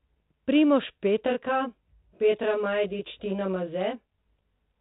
Primož Peterka, Petra Majdič, Tina Maze?